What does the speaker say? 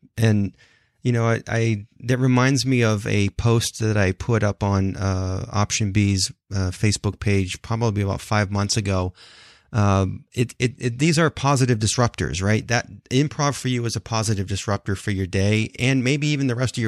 And you know, I, I, that reminds me of a post that I put up on uh, Option B's uh, Facebook page probably about five months ago um, it, it, it, these are positive disruptors, right? That improv for you is a positive disruptor for your day and maybe even the rest of your